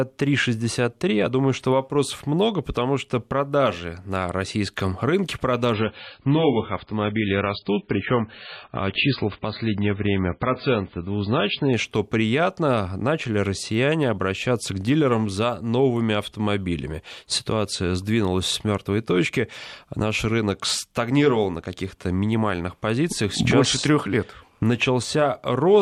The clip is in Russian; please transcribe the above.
63. Я думаю, что вопросов много, потому что продажи на российском рынке, продажи новых автомобилей растут, причем а, числа в последнее время, проценты двузначные, что что приятно, начали россияне обращаться к дилерам за новыми автомобилями. Ситуация сдвинулась с мертвой точки. Наш рынок стагнировал на каких-то минимальных позициях. Сейчас... Больше трех лет начался рост.